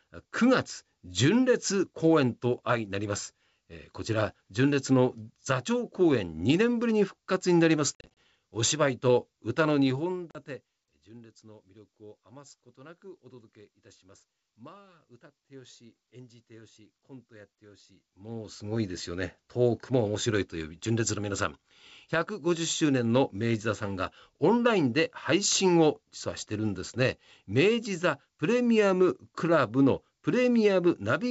9月純烈公演と相なります。えー、こちら、純烈の座長公演2年ぶりに復活になりますね。お芝居と歌の2本立て、純烈の魅力を余すことなくお届けいたします。まあ、歌ってよし、演じてよし、コントやってよし、もうすごいですよね。トークも面白いという純烈の皆さん。150周年の明治座さんがオンラインで配信を実はしてるんですね。明治座プレミアムクラブのプレミアムナビ